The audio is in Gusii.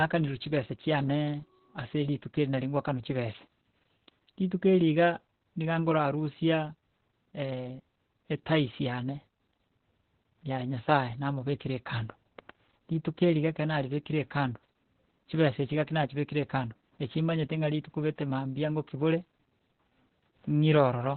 naakaneriwu chibesa chiane ase rituko eri nari ngoakanwa chibesa, rituko eri iga, niga nkorarusia etaisi yane ya nyasaye namobekera ekando, rituko erio iga ekero naribekire kando, chibesa echi iga ki nachibekire kando, echi manyete ng'a rituko gete mambia ngoki bore, ng'ire ororo